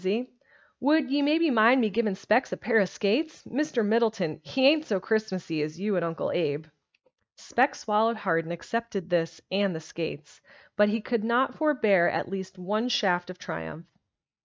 Jimsy. Would ye maybe mind me givin' Specs a pair of skates? Mr. Middleton, he ain't so Christmassy as you and Uncle Abe. Speck swallowed hard and accepted this and the skates, but he could not forbear at least one shaft of triumph.